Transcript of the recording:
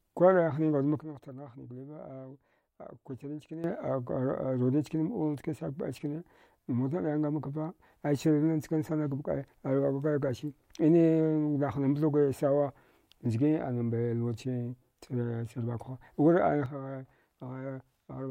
kuraha hni ngwud maknaghtar nagha hnigliva a. kwitri njkine aruri chkine mɗul chkane mutan daya ngamakva aya sirni njkansana gabakɗaya gasi inee ga wudahni mthuge sawa njgii ana. ba luwache rbakwha wir ainihighe rbakwha